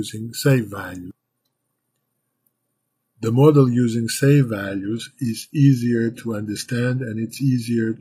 using save values. The model using save values is easier to understand and it's easier